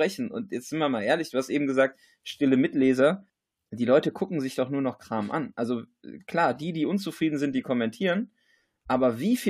sprechen. Und jetzt sind wir mal ehrlich, du hast eben gesagt, stille Mitleser. Die Leute gucken sich doch nur noch Kram an. Also klar, die, die unzufrieden sind, die kommentieren. Aber wie viel